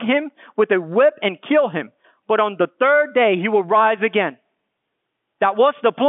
him with a whip and kill him, but on the third day he will rise again. That was the